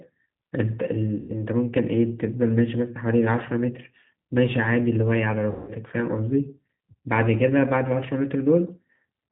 أنت ال... أنت ممكن إيه تفضل ماشي مثلا حوالي عشرة متر ماشي عادي اللي واقع على ركبتك فاهم قصدي؟ بعد كده بعد العشرة متر دول